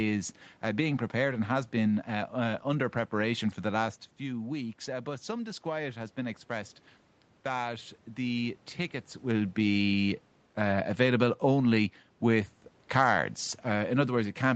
is uh, being prepared and has been uh, under preparation for the last few weeks. but some disquiet has been expressed that the tickets will be uh, available only with cards. Uh, in other words, you can't